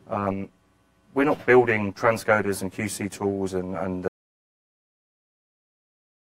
um, we're not building transcoders and QC tools and, and the,